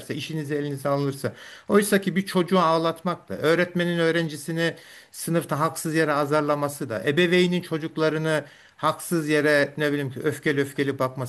işiniz elinizden alınırsa oysa ki bir çocuğu ağlatmak da öğretmenin öğrencisini sınıfta haksız yere azarlaması da ebeveynin çocuklarını haksız yere ne bileyim ki öfkeli öfkeli bakması